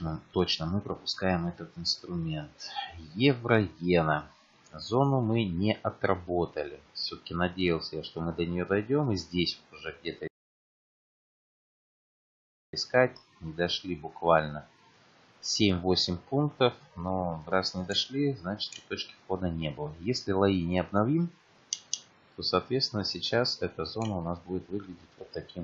точно мы пропускаем этот инструмент. Евро-иена. Зону мы не отработали. Все-таки надеялся я, что мы до нее дойдем и здесь уже где-то искать. Не дошли буквально. 7-8 пунктов, но раз не дошли, значит точки входа не было. Если лои не обновим, то, соответственно, сейчас эта зона у нас будет выглядеть вот таким